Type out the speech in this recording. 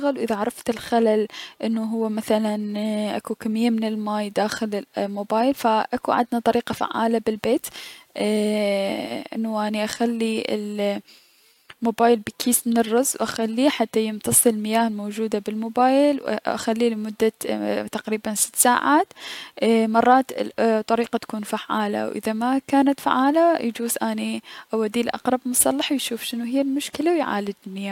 و اذا عرفت الخلل مثلا اي- اكو كمية من الماي داخل الموبايل ف اكو عدنا طريقة فعالة بالبيت ايي- انو اني اخلي الموبايل بكيس من الرز و اخليه حتى يمتص المياه الموجودة بالموبايل و اخليه لمدة تقريبا ست ساعات ل اي - مرات الطريقة تكون فعالة و اذا مجانت فعالة يجوز اني اوديها لأقرب مصلح و يشوف شنو المشكلة و يعالجلي ياها.